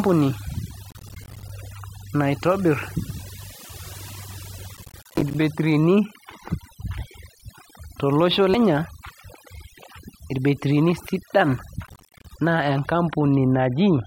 naitobir irbetrini tolosho le Kenya irbetrini sidan na enkampuni naji